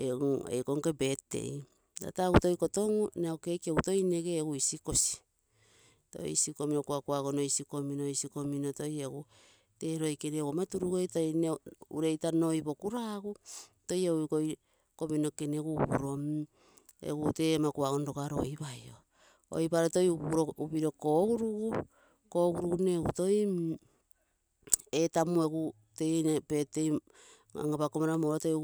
ia elko nke birthday tata egu toi kotongu, nne ako cake egu toi negee isikosi, toi isi komino kua, kuagono isikomino, toi egu, ee roikene egu ama turugeitu toi nne ureita nno oipoku raagu toi egu ikoi topiro nokekene toi egu tee ama kuagono rogaro oipal oiparo toi upiro kogurugu, nne egu toi, ee tamu teie nne birthday an apakomara